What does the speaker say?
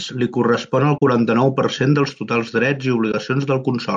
li correspon el quaranta-nou per cent dels totals drets i obligacions del